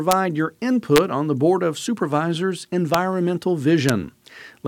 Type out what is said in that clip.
provide your input on the Board of Supervisors' environmental vision.